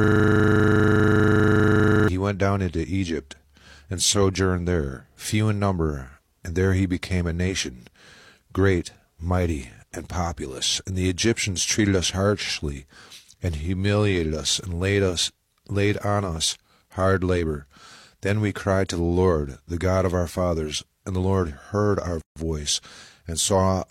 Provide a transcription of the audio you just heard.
he went down into Egypt, and sojourned there, few in number, and there he became a nation, great, mighty, and populous. And the Egyptians treated us harshly, and humiliated us, and laid us laid on us hard labor. Then we cried to the Lord, the God of our fathers, and the Lord heard our voice, and saw